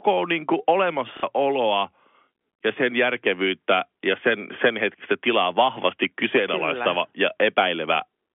koko niinku olemassaoloa ja sen järkevyyttä ja sen, sen hetkistä tilaa vahvasti kyseenalaistava Kyllä. ja epäilevä